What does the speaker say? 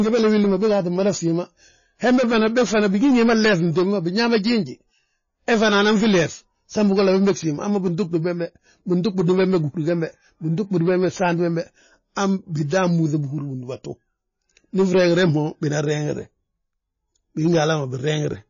gingébele willi ma bége tii mada fsiima. Bembeg fana bigi ngi hí ma leef fi fntéb ma binyaa ma jinji. He fana anan fi leef, sam bigolla beg siim, hamma bintuugdidi bembe, bintugbidi bembe gihúri gembe, bintugbidi bembe bsaant bembe, han bindan múuŧi húri bindaatu. Ndi fregirre mo binan reŋirre, bigi ngi hala ma binreeŋirre,